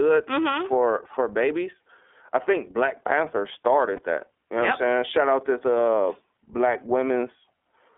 goods mm-hmm. for for babies. I think Black Panther started that. You know yep. what I'm saying? Shout out to the Black Women's